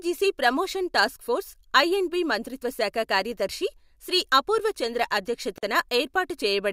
AVGC promotion task force I and B మంత్రిత్వ శాఖ కార్యదర్శి శ్రీ అపూర్వ చంద్ర అధ్యక్షతన ఏర్పాటు చేయబడింది.